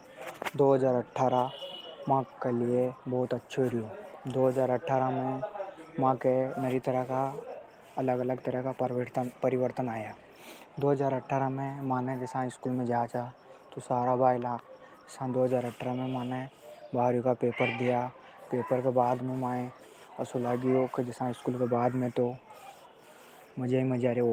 दो हज़ार अट्ठारह, दो हज़ार अट्ठारह म्हाके लिए बहुत अच्छों रयो। दो हज़ार अट्ठारह में म्हाके नरी अलग अलग तरह का परिवर्तन आया। दो हज़ार अट्ठारह में मा जसा सारा भायला स्कूल में जाचा तो। दो हज़ार अट्ठारह में म्हाने बारहवीं का पेपर द््या। बाद में म्हाये असो लाग्यो के जसा स्कूल के बाद में तो मजा ही मजा